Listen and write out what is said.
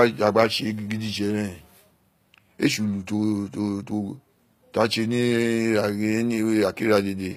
a gban tse urun gidije rén éè tsi ulu tí a tse ní ira kí ira dèdè